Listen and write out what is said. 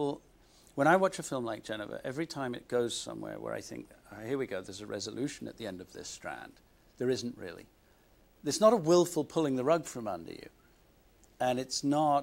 when I watch a film like Genova, every time it goes somewhere where I think, oh, here we go, there's a resolution at the end of this strand, there isn't really. It's not a willful pulling the rug from under you, and it's not